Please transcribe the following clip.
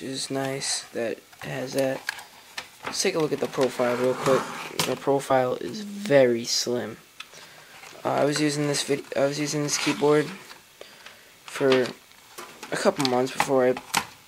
is nice that has that. Let's take a look at the profile real quick. The profile is very slim uh, I was using this video I was using this keyboard for a couple months before I